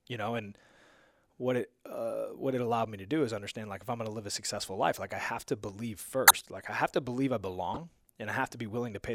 you know. And what it uh, what it allowed me to do is understand, like, if I'm going to live a successful life, like, I have to believe first. Like, I have to believe I belong, and I have to be willing to pay